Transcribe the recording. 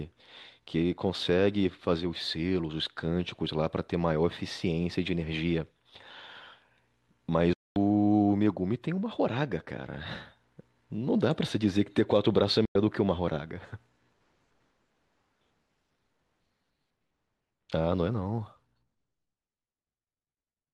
Que ele consegue fazer os selos, os cânticos lá para ter maior eficiência de energia. Mas o Megumi tem uma horaga, cara. Não dá pra se dizer que ter quatro braços é melhor do que uma Horaga. Ah, não é não.